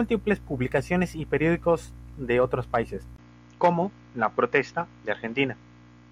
múltiples publicaciones y periódicos de otros países, como "La Protesta" de Argentina.